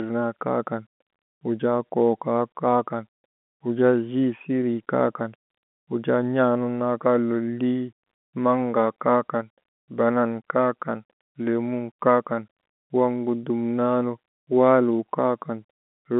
naa kaa kan, wujaa kokaa kaa kan, wujaa jii sirii kaakan, wujaa n̰aa nun naa kaa lollii: maŋaa kaa kan, banan kaa kan, leemun kaakan, waŋgu dumnaanu, waaluu kaa kan,